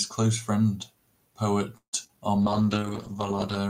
close friend, poet Armando Valladares.